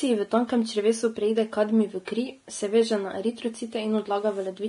v tankem črevesu preide kadmij v kri, se veže na eritrocite in odlaga v